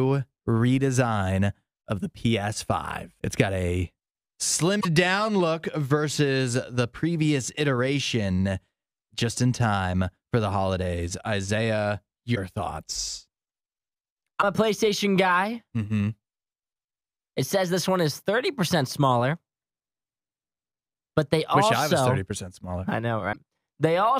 redesign of the PS5. It's got a slimmed down look versus the previous iteration just in time for the holidays. Isaiah, your thoughts? a PlayStation guy. Mm-hmm. It says this one is 30% smaller, but they Wish also. Wish I was 30% smaller. I know, right? They also